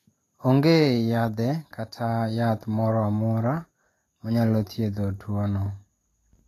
Onge yadhe kata yath moro amora manyalo thiedho tuwono.